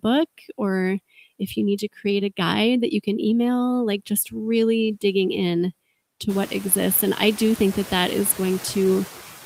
ebook or if you need to create a guide that you can email, like just really digging in to what exists. And I do think that that is going to